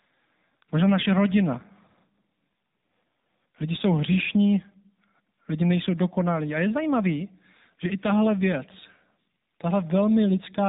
Možná naše rodina. Lidi jsou hříšní, lidi nejsou dokonalí. A je zajímavý, že i tahle věc, tahle velmi lidská